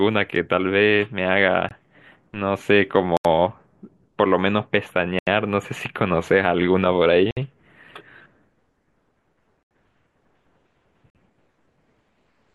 alguna que tal vez me haga, no sé, como por lo menos pestañear. No sé si conoces alguna por ahí.